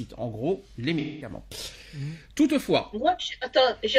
En gros, les médicaments. Mmh. Toutefois. Moi, j'ai